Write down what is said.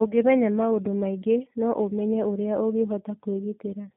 Ũngĩmenya maũndũ maingĩ, no ũmenye ũrĩa ũngĩhota kwĩgitĩra.